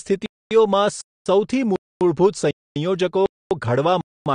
પરિસ્થિતિઓમાં સૌથી મૂળભૂત સંયોજકો ઘડવા